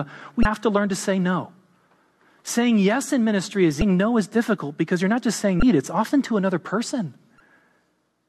we have to learn to say no. Saying yes in ministry is Saying no is difficult because you're not just saying need, it's often to another person.